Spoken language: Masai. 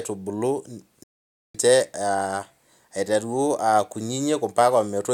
alaitubulu ninche aitereru aa kunyinyi